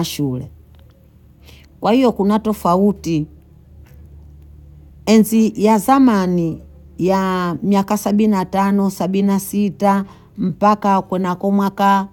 mwanaashule kwa hiyo kuna tofauti, enzi yya zamani ya miaka sabinatano sabina sita mpaka kunako mwaka